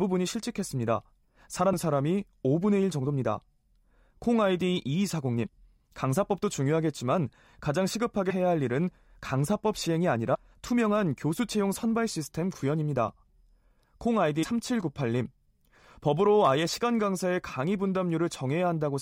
대부분이 실직했습니다. 살아남은 사람이 5분의 1 정도입니다. 콩 아이디 2240님. 강사법도 중요하겠지만 가장 시급하게 해야 할 일은 강사법 시행이 아니라 투명한 교수 채용 선발 시스템 구현입니다. 콩 아이디 3798님. 법으로 아예 시간 강사의 강의 분담률을 정해야 한다고